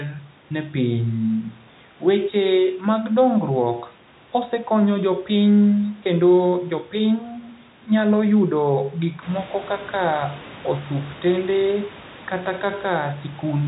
ne piny. Weche mag dongruok osekonyo jopiny kendo jopiny nyalo yudo gikmoko kaka osuptende, kata kaka sikunde,